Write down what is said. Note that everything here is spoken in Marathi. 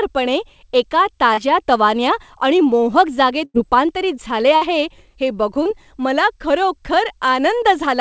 एका ताज्यातवान्या आणि मोहक जागेत रूपांतरित झाले आहे हे बघून मला खरोखर आनंद झाला